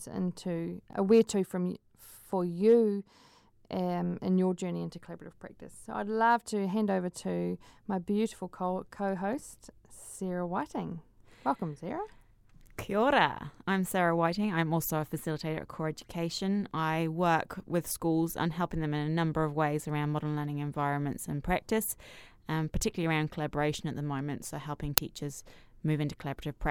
into a uh, where to from for you um, in your journey into collaborative practice. So I'd love to hand over to my beautiful co host, Sarah Whiting. Welcome, Sarah. Kia ora. I'm Sarah Whiting. I'm also a facilitator at Core Education. I work with schools and helping them in a number of ways around modern learning environments and practice, um, particularly around collaboration at the moment, so helping teachers move into collaborative